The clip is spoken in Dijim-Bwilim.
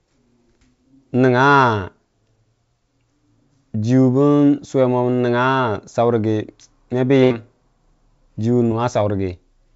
nuwa jiwu bən swee mo nuwa tsau rəgə mebən yəm jin num tsau rəgə